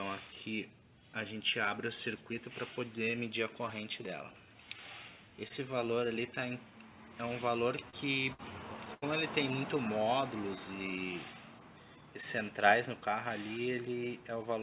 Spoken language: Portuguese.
aqui a gente abre o circuito para poder medir a corrente dela. Esse valor ali tá em, é um valor que, como ele tem muito módulos e, e centrais no carro ali, ele é o valor